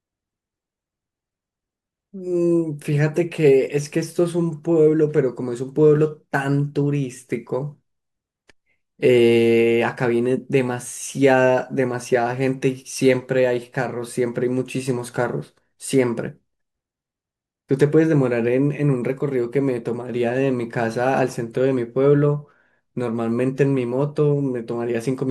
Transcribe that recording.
mm, fíjate que es que esto es un pueblo, pero como es un pueblo tan turístico. Eh, acá viene demasiada, demasiada gente y siempre hay carros, siempre hay muchísimos carros, siempre. Tú te puedes demorar en, en un recorrido que me tomaría de mi casa al centro de mi pueblo, normalmente en mi moto me tomaría cinco